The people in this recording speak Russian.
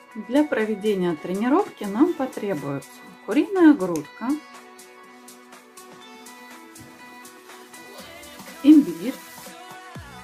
Для проведения тренировки нам потребуется куриная грудка, имбирь,